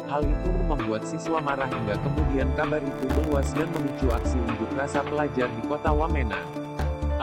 Hal itu membuat siswa marah hingga kemudian kabar itu meluas dan memicu aksi unjuk rasa pelajar di kota Wamena.